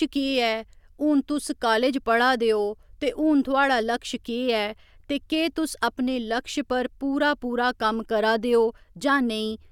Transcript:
केह् ऐ ते हू'न तुस कालेज पढ़ा दे ओ ते हू'न थुहाड़ा लक्ष्य केह् ऐ ते केह् तुस अपने लक्ष्य पर पूरा पूरा कम्म करा दे ओ जां नेईं